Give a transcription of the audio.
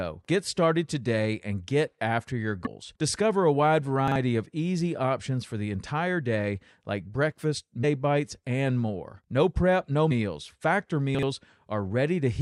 Get started today and get after your goals. Discover a wide variety of easy options for the entire day, like breakfast, midday bites, and more. No prep, no meals. Factor meals are ready to